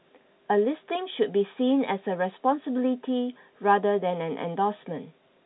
a listing should be seen as a responsibility rather than an endorsement